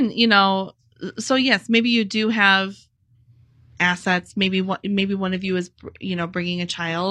you know, so yes, maybe you do have assets maybe one maybe one of you is you know bringing a child